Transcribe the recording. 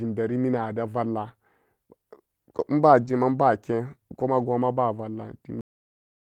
ajimderi mionade vallan mba jiman enba keen kuma goon ma ba vallan dimgeentiga